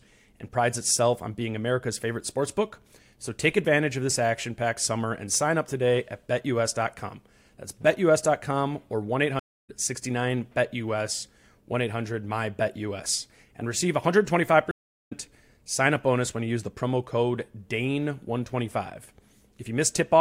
and prides itself on being America's favorite sportsbook. So take advantage of this action packed summer and sign up today at betus.com. That's betus.com or 1 800 69 BetUS, 1 800 MyBetUS, and receive 125% sign up bonus when you use the promo code DANE125. If you missed tip